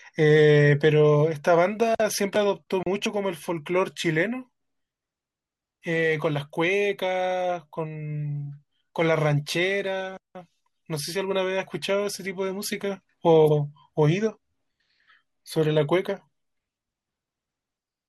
Eh, pero esta banda siempre adoptó mucho como el folclore chileno eh, con las cuecas, con, con las rancheras, No sé si alguna vez has escuchado ese tipo de música o oído sobre la cueca.